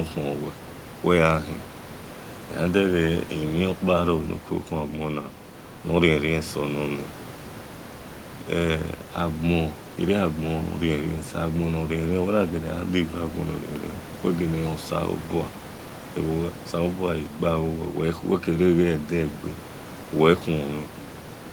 nokhonwe weghakhin emhie kpomrukukhuagbon norierien soni agbonorierien-wenaghele ahive agbonorierien weghe le lon salobu salobua agbaloghuwe wekere ghe edegbe wekhuonmhin